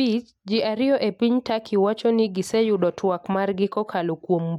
abich , ji ario e piny Turkey wacho ni giseyudo twak margi kokalo kuom